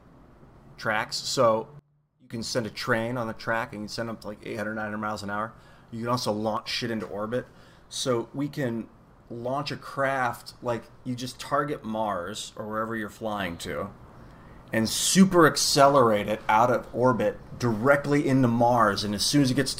tracks. So you can send a train on the track and you can send up like 800, 900 miles an hour. You can also launch shit into orbit. So we can launch a craft like you just target Mars or wherever you're flying to and super accelerate it out of orbit directly into Mars. And as soon as it gets to